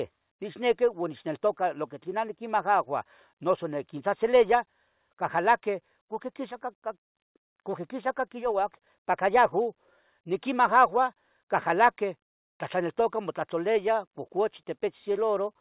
nichnequeh oun nichneltocah lo que tlin niquimahahua. noso nequintzahtziliya, cahjalaqueh, uhqui quisah ca, ca, uhqui quisah. cah quiyouac, caca yajuh, niquimahahua, cahjalaqueh, tlahtlaniltocah. motlahtloliyah cuhcuchi tepetzin loro,